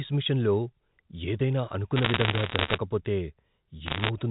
మిషన్లో ఏదైనా అనుకున్న విధంగా జరగకపోతే ఏమవుతుందోనని